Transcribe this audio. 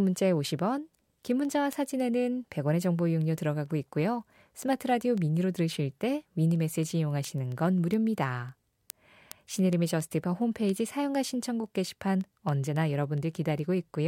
문자에 50원, 긴 문자와 사진에는 100원의 정보 이용료 들어가고 있고요. 스마트 라디오 미니로 들으실 때 미니 메시지 이용하시는 건 무료입니다. 신의림이 저스티파 홈페이지 사용과 신청곡 게시판 언제나 여러분들 기다리고 있고요.